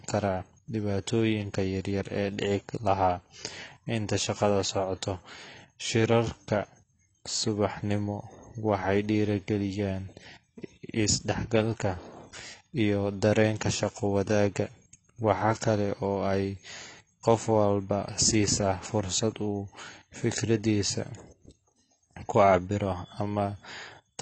karaa dhibaatooyinka yaryar ee dhici lahaa inta shaqada socoto. Shirarka subaxnimo waxay dhiirrigeliyaan is-dhexgalka iyo dareenka shaqo wadaagga. Waxaa kale oo ay qof walba siisaa fursad uu fikraddiisa ku cabbiro ama